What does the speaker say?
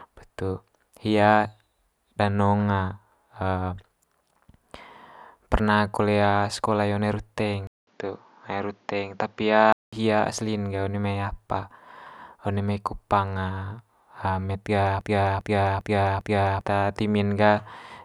poli itu hia danong perna kole sekola i one ruteng nggitu ruteng tapi hia asli'n ga one mai apa one mai kupang met timi'n ga